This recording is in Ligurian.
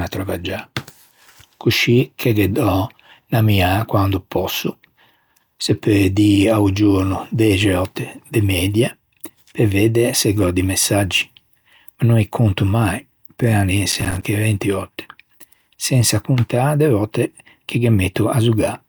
a travaggiâ, coscì che ghe do unn'ammiâ quande pòsso. Se peu dî a-o giorno dexe òtte de media, pe vedde se gh'ò di messaggi ma no i conto mai, peuan ëse anche vinti òtte, sensa contâ de vòtte che ghe metto à zeugâ.